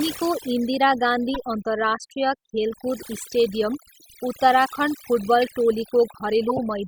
इन्दिरा गान्धी अन्तर्राष्ट्रिय खेलकुद stadium Uttarakhand football टोलीको घरेलु